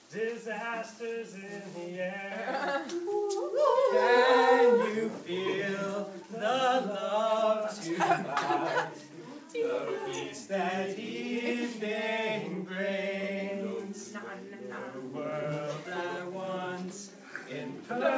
disasters in the air. Can you feel the love tonight? the peace that evening brings. The world at once in